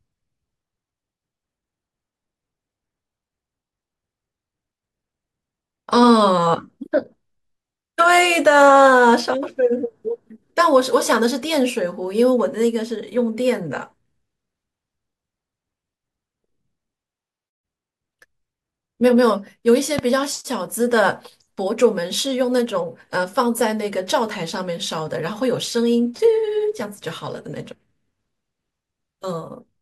啊？嗯对的，烧水壶。但我是我想的是电水壶，因为我的那个是用电的。没有没有，有一些比较小资的博主们是用那种呃放在那个灶台上面烧的，然后会有声音，嘟这样子就好了的那种。嗯